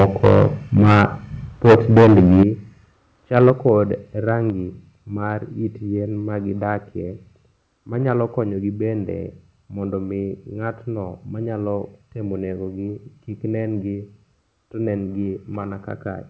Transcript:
moko ma pot dendgi chalo kod rangi mar it yien magidakie manyalo konyogi bende mondo omi ng'atno manyalo temo negogi kik nengi to nengi mana kaka